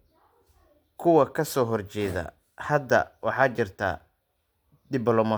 kuwa ka soo horjeeda. Hadda waxaa jirta diblomaasiyad.